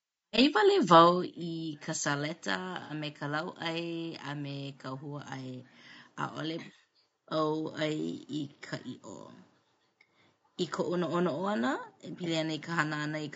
ʻAi wale wau i ka saleta me ka lauʻai a me ka huaʻai ʻaʻole au ʻai i ka ʻiʻo. I koʻu noʻonoʻo ʻana e pili ana i ka hana ʻana i